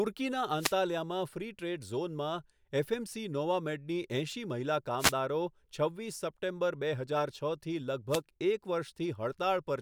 તુર્કીના અંતાલ્યામાં free trade ઝોનમાં, એફએમસી નોવામેડની એંશી મહિલા કામદારો છવ્વીસ સપ્ટેમ્બર, બે હજાર છથી લગભગ એક વર્ષથી હડતાળ પર